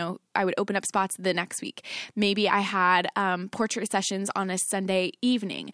know, I would open up spots the next week. Maybe I had um, portrait sessions on a Sunday evening.